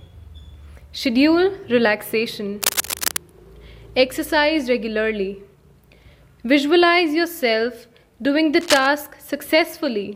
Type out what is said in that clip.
Schedule relaxation. Exercise regularly. Visualize yourself doing the task successfully.